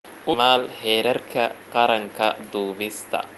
U isticmaal heerarka qaranka duubista.